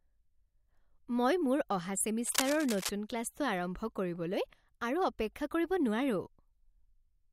মই মোৰ অহা ছেমিষ্টাৰৰ নতুন ক্লাছটো আৰম্ভ কৰিবলৈ আৰু অপেক্ষা কৰিব নোৱাৰো!